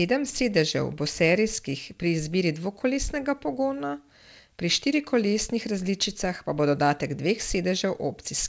Sedem sedežev bo serijskih pri izbiri dvokolesnega pogona, pri štirikolesnih različicah pa bo dodatek dveh sedežev opcijski.